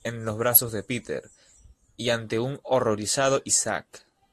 en los brazos de Peter y ante un horrorizado Isaac.